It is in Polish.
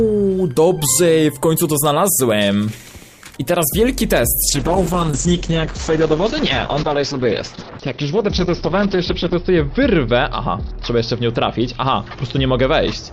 dobrze, w końcu to znalazłem. I teraz wielki test, czy bałwan zniknie jak wejdę do wody? Nie, on dalej sobie jest Jak już wodę przetestowałem, to jeszcze przetestuję wyrwę Aha, trzeba jeszcze w nią trafić Aha, po prostu nie mogę wejść